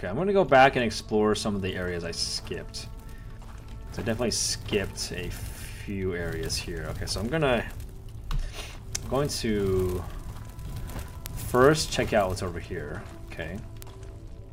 I'm gonna go back and explore some of the areas I skipped. So I definitely skipped a few areas here. Okay, so I'm gonna I'm going to first check out what's over here. Okay.